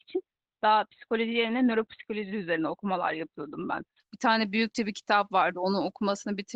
için daha psikoloji yerine nöropsikoloji üzerine okumalar yapıyordum ben. Bir tane büyükçe bir kitap vardı. onun okumasını